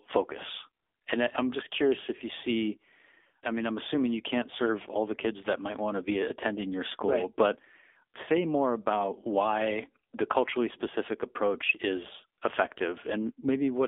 focus. And I'm just curious if you see, I mean, I'm assuming you can't serve all the kids that might want to be attending your school, right. but say more about why the culturally specific approach is effective and maybe what